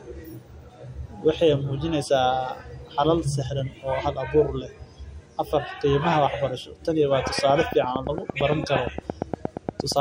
waxeey mujineysa wax yar tusaale